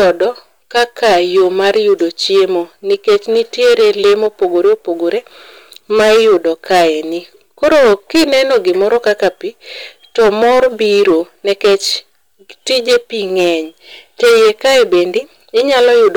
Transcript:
godo kaka yo mar yudo chiemo nikech nitiere lee mopogore opogore ma iyudo kaendi. Koro kineno gimoro kaka pi to mor biro nikech tije pi ng'eny to eiye kae bende inyalo yudo